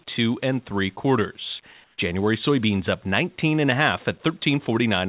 and three quarters. January soybeans up 19 and a half at 1349